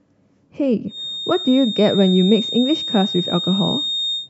hey what do you get when you mix English class with alcohol